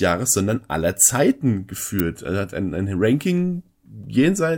Jahres, sondern aller Zeiten geführt. Er hat ein, ein Ranking jenseits